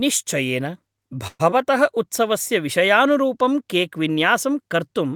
निश्चयेन, भवतः उत्सवस्य विषयानुरूपं केक्विन्यासं कर्तुं